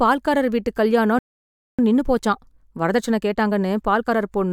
பால்காரர் வீட்டுக் கல்யாணம் நின்னு போச்சாம், வரதட்சணை கேட்டாங்கன்னு பால்காரர் பொண்ணு